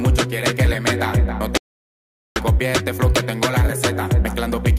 mucho, quiere que le meta. No te copies este flow que tengo la receta. Mezclando piqui